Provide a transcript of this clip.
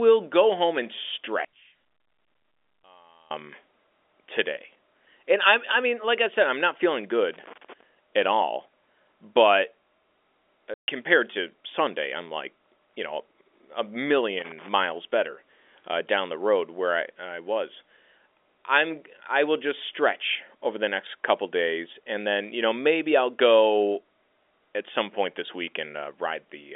will go home and stretch. Um, today, and I I mean, like I said, I'm not feeling good at all, but uh, compared to Sunday, I'm like, you know, a million miles better uh, down the road where I, I was. I'm I will just stretch over the next couple days, and then you know maybe I'll go at some point this week and uh, ride the